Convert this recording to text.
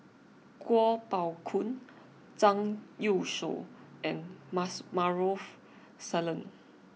Kuo Pao Kun Zhang Youshuo and Maarof Salleh